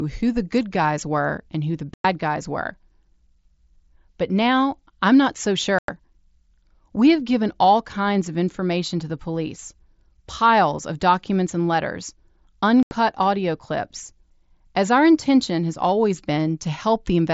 who the good guys were and who the bad guys were. But now I'm not so sure. We have given all kinds of information to the police piles of documents and letters, uncut audio clips, as our intention has always been to help the